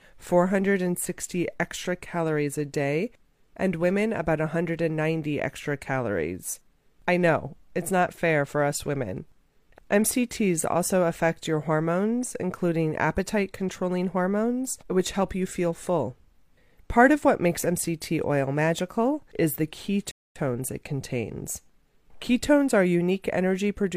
460 extra calories a day and women about 190 extra calories. I know, it's not fair for us women. MCTs also affect your hormones, including appetite controlling hormones, which help you feel full. Part of what makes MCT oil magical is the ketones it contains. Ketones are unique energy